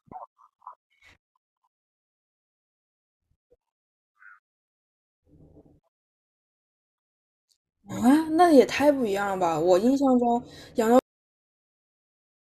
啊，那也太不一样了吧！我印象中羊肉